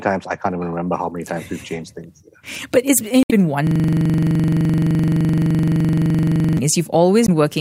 times. I can't even remember how many times we've changed things. But it's you been wonderful. is you've always been working